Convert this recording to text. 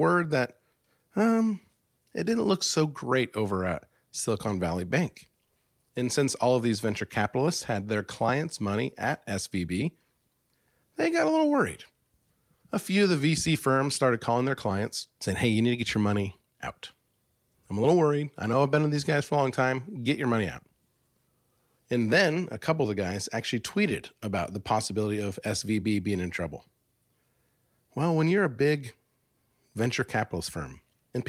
word that um, it didn't look so great over at Silicon Valley Bank. And since all of these venture capitalists had their clients' money at SVB, they got a little worried a few of the VC firms started calling their clients saying, Hey, you need to get your money out. I'm a little worried. I know I've been with these guys for a long time. Get your money out. And then a couple of the guys actually tweeted about the possibility of SVB being in trouble. Well, when you're a big venture capitalist firm and